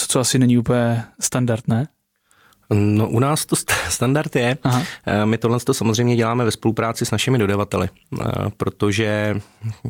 co asi není úplně standardné. No u nás to standard je. Aha. Eh, my tohle to samozřejmě děláme ve spolupráci s našimi dodavateli, eh, protože,